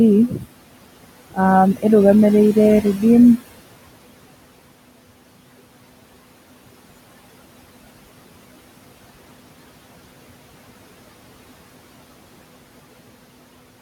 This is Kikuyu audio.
ĩrũgamĩrĩire Redeemed Christian Church of God, na yambĩrĩirie mwaka-inĩ wa ngiri ĩmwe magana kenda ma mĩrongo ĩtano na ĩrĩ. Na yambĩrĩirio